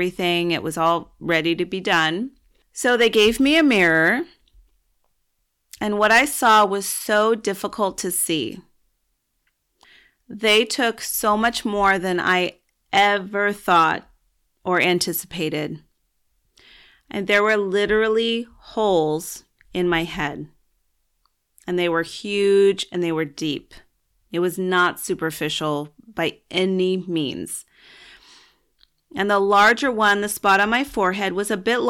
everything it was all ready to be done so they gave me a mirror, and what I saw was so difficult to see. They took so much more than I ever thought or anticipated. And there were literally holes in my head. And they were huge and they were deep. It was not superficial by any means. And the larger one, the spot on my forehead, was a bit